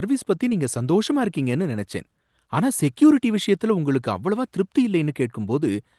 சர்வீஸ பத்தி நீங்க சந்தோஷமா இருக்கீங்கன்னு நினைச்சேன், ஆனா செக்யூரிட்டி விஷயத்துல உங்களுக்கு அவ்வளவா திருப்தி இல்லைன்னு கேட்கும்போது